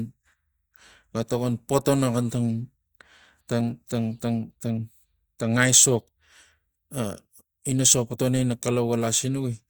ga tokon potona xantang tang tang tang tang aisok ah ina so potona na kalau ga lasinugi